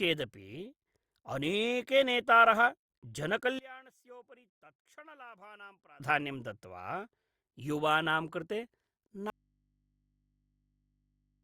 चेदपि अनेके नेतारः जनकल्याणस्योपरि तत्क्षणलाभानां प्राधान्यं दत्त्वा युवानां कृते